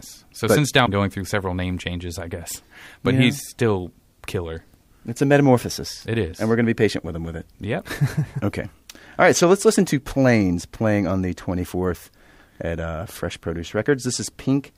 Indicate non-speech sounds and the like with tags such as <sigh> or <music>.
Yes. So but, since going through several name changes, I guess. But yeah. he's still killer. It's a metamorphosis. It is. And we're going to be patient with him with it. Yep. <laughs> okay. All right, so let's listen to Planes playing on the 24th at uh, Fresh Produce Records. This is Pink